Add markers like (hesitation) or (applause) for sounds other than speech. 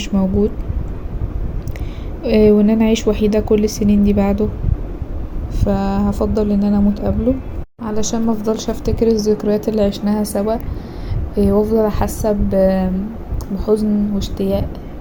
مش موجود (hesitation) وان انا اعيش وحيدة كل السنين دي بعده فا هفضل ان انا اموت قبله عشان مفضلش افتكر الذكريات اللي عشناها سوا وافضل حاسة ب (hesitation) حزن واشتياق